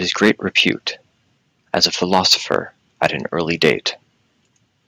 his great repute as a philosopher at an early date.